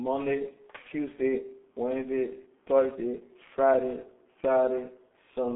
Monday tuesday wednesday thursday friday saturday sunday